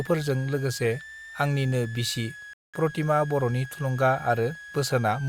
लोगोफोरजों लोगोसे आंनिनो बिसि प्रतिमा बरनि थुलुंगा आरो बोसोना